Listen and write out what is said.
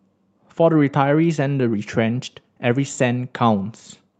for the retirees and the retrenched every cent counts